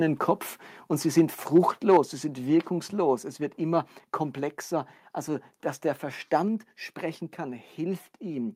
Kopf und sie sind fruchtlos, sie sind wirkungslos, es wird immer komplexer. Also, dass der Verstand sprechen kann, hilft ihm,